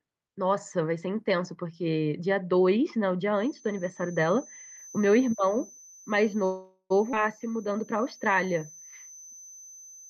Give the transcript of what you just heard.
nossa, vai ser intenso, porque dia 2, né, o dia antes do aniversário dela, o meu irmão mais novo tá se mudando pra Austrália.